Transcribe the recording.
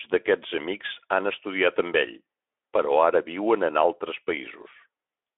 d'aquests amics han estudiat amb ell, però ara viuen en altres països.